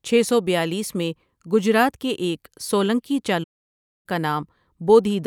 چھ سو بیالیس میں گجرات کے ایک سولنکی چالوکیا کا نام بودھی